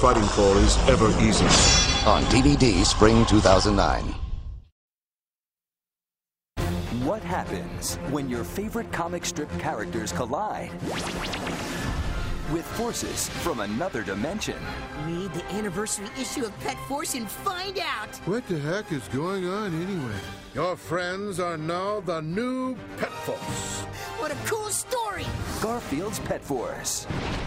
fighting for is ever easy. On DVD, Spring 2009. What happens when your favorite comic strip characters collide? with forces from another dimension. Read the anniversary issue of Pet Force and find out. What the heck is going on anyway? Your friends are now the new Pet Force. What a cool story! Garfield's Pet Force.